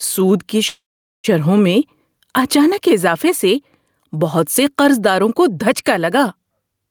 سود کی شرحوں میں اچانک اضافے سے بہت سے قرضداروں کو دھچکا لگا۔